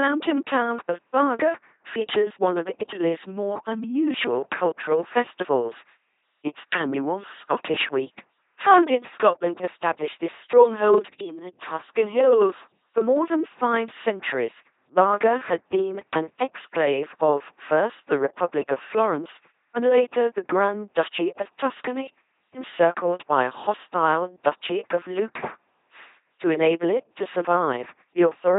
mountain town of Barga features one of Italy's more unusual cultural festivals, its annual Scottish Week. How did Scotland establish this stronghold in the Tuscan hills? For more than five centuries, Barga had been an exclave of first the Republic of Florence and later the Grand Duchy of Tuscany, encircled by a hostile Duchy of Lucca. To enable it to survive, the authorities